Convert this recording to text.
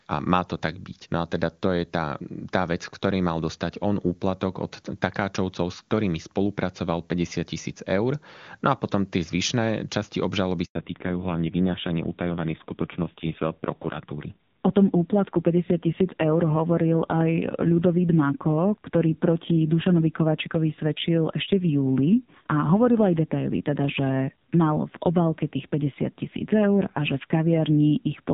a má to tak byť. No a teda to je tá, tá vec, ktorej mal dostať on úplatok od takáčovcov, s ktorými spolupracoval 50 tisíc eur. No a potom tie zvyšné časti obžaloby sa týkajú hlavne vynášania utajovaných skutočností z prokuratúry. O tom úplatku 50 tisíc eur hovoril aj Ľudovít Máko, ktorý proti Dušanovi Kovačikovi svedčil ešte v júli a hovoril aj detaily, teda že mal v obálke tých 50 tisíc eur a že v kaviarni ich